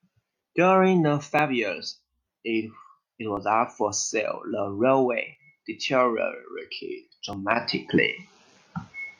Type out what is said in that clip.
During the five years it was up for sale the railway deteriorated dramatically.